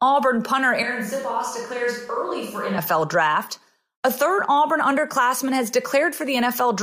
Auburn punter Arryn Siposs declares early for NFL draft. A third Auburn underclassman has declared for the NFL